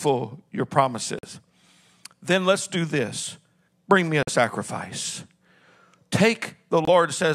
your promise is. Then let's do this bring me a sacrifice. Take, the Lord says,